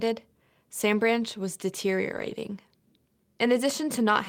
Sand Branch was deteriorating. In addition to not